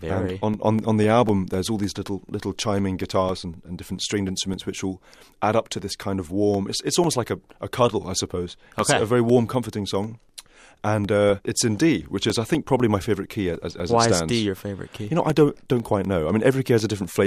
Very. And on, on, on the album, there's all these little little chiming guitars and, and different stringed instruments, which all add up to this kind of warm. It's it's almost like a, a cuddle, I suppose. Okay. It's a very warm, comforting song and uh, it's in D, which is I think probably my favourite key as, as it stands. Why is D your favourite key? You know, I don't don't quite know. I mean, every key has a different flavour.